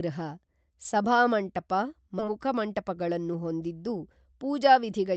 ಸಭಾಮಂಟಪ ಮುಖಮಂಟಪಗಳನ್ನು ಹೊಂದಿದ್ದು ಪೂಜಾ ವಿಧಿಗಳಿಗೆ